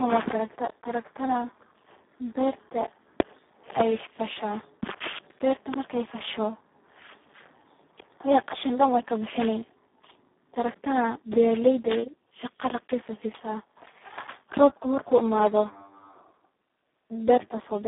waa tarakta, tarakta na beerta ay fashaa, beerta markay fasho, wixi qashin dhan way kabixini, tarakta na beeraleyda ay shaqa raqis sii saa, qobka markuu amaado berta soo